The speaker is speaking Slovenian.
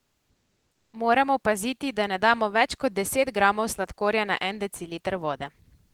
Moramo paziti, da ne damo več kot deset gramov sladkorja na en deciliter vode.